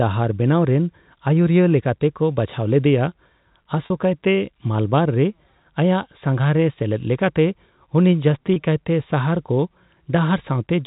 ᱰᱟᱦᱟᱨ ᱵᱮᱱᱟᱣᱨᱮᱱ ᱟᱭᱩᱨᱤᱭᱟᱹ ᱞᱮᱠᱟᱛᱮ ᱠᱚ ᱵᱟᱪᱷᱟᱣ ᱞᱮᱫᱭᱟ, ᱟᱥᱚᱠᱟᱭᱛᱮ ᱢᱟᱞᱟᱵᱟᱨ ᱨᱮ, ᱟᱭᱟᱜ ᱥᱟᱸᱜᱷᱟᱨᱨᱮ ᱥᱮᱞᱮᱫ ᱞᱮᱠᱟᱛᱮ, ᱩᱱᱤ ᱡᱟᱹᱥᱛᱤ ᱠᱟᱭᱛᱮ ᱥᱟᱦᱟᱨ ᱠᱚ ᱰᱟᱦᱟᱨ ᱥᱟᱸᱣᱛᱮ